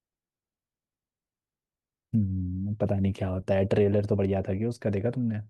हम्म, पता नहीं क्या होता है ट्रेलर तो बढ़िया था कि उसका देखा तुमने